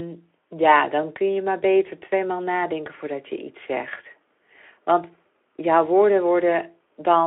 ja, dan kun je maar beter tweemaal nadenken voordat je iets zegt. Want jouw woorden worden dan